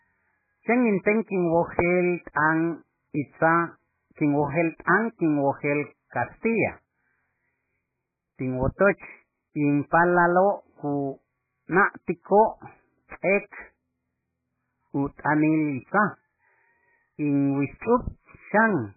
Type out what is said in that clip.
Chen inten kinwojel t'an Itza' kinwojel t'an, kinwojel kastiya kinwotoch inpaalaloo' kuna'tikoo' tz'eek ut'anil Itza', inwixch'up xan,